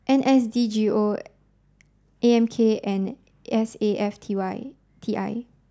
N S D G O A M K and S A F T Y T I